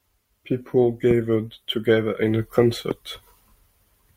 People gathered together in a concert.